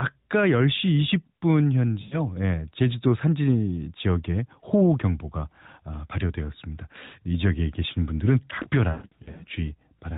아까 10시 20분 현재요. 예, 제주도 산지 지역에 호우 경보가 아, 발효되었습니다. 이 지역에 계시는 분들은 각별한 예, 주의